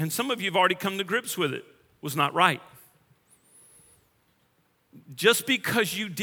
and some of you have already come to grips with it, was not right. Just because you did